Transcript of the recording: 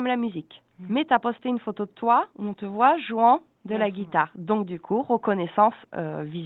aimes la musique, hmm. mais tu as posté une photo de toi où on te voit jouant de la guitare. Donc du coup, reconnaissance euh,